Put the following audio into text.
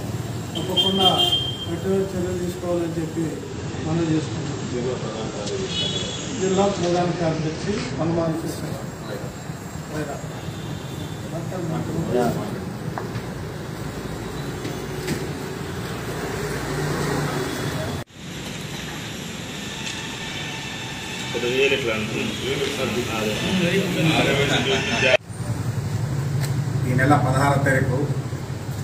తప్పకుండా కఠిన చర్యలు తీసుకోవాలని చెప్పి మనం చేస్తున్నాం జిల్లా ప్రధాన కార్యదర్శి హనుమాన్ ఈ నెల పదహారవ తారీఖు